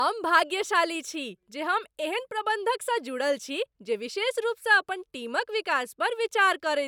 हम भाग्यशाली छी जे हम एहन प्रबंधकसँ जुड़ल छी जे विशेष रूपसँ अपन टीमक विकास पर विचार करैत